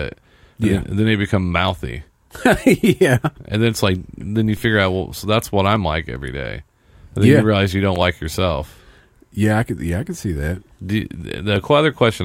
yeah. Then, then they become mouthy. yeah. And then it's like then you figure out well so that's what I'm like every day. And then yeah. you realize you don't like yourself. Yeah, I could. Yeah, I could see that. the, the other question